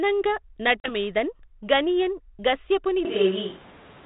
సనఁగ నటమీదఁ గనియెఁ గశ్యపునిదేవి